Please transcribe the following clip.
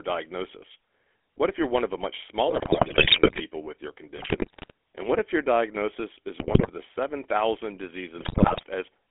diagnosis? What if you're one of a much smaller population of people with your condition? And what if your diagnosis is one of the 7,000 diseases classed as